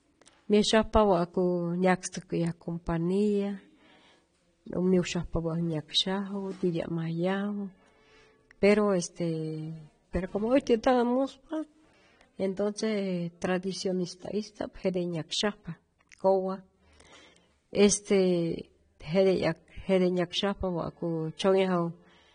myesyajpa wa'ku nyakstäjkäyaj compania, nä myusyajpapä' nyaksyaju titya'majyaju, pero este pero como äjtyä ntatä muspa, entonce tradicionita'ista'p jete yaksyajpa kowa, este jete 'yak jete nyaksyajpa wa'ku tzyonyaju